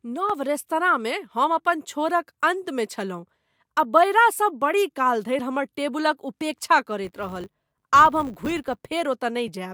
नव रेस्तराँमे हम अपन छोरक अन्तमे छलहुँ आ बयरासब बड़ीकाल धरि हमर टेबुलक उपेक्षा करैत रहल। आब हम घुरि कऽ फेर ओतऽ नहि जायब।